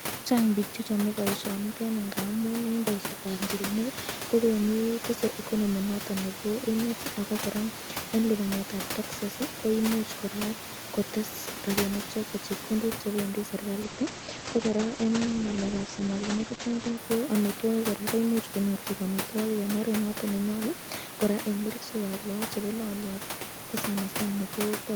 Chang bik chechang boisyoniteni ngamun, eng boisyetab inchirenik ii kotesr economy noton nebo emet ii ako koraa eng lipanetab taxes ii koimuch koraa kotes rapinik choton chepkondok chebendi serikalit ,ko koraa eng ngalekab samakinik chutenchu ko amitwokik koraa, koimuch konyor bik amitwokik eng oret nondon nenyalu, koraa eng kerichekab lagok chebo lolyot ii, ko